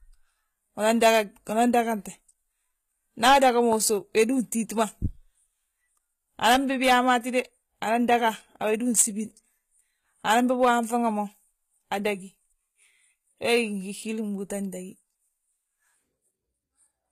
unan daga, unan dagante, nda adaga mo usów, wédi untíiti ma. Anan bibi yaa mo hatíde, anan daga a wédi unsubili, anan bibi ŋaaŧuŋa mo, adagi, wee gí ginhiihili mbúuta gdagí.